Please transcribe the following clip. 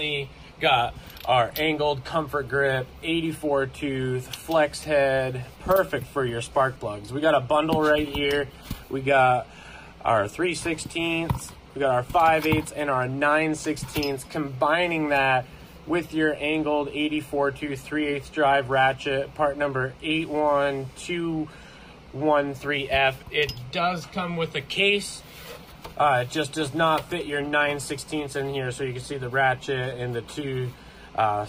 got our angled comfort grip, 84 tooth, flex head, perfect for your spark plugs. We got a bundle right here. We got our 3 16ths, we got our 5 8 and our 9 16ths. Combining that with your angled 84 tooth 3 8 drive ratchet, part number 81213F. It does come with a case uh, it just does not fit your 9 16 in here, so you can see the ratchet and the two uh,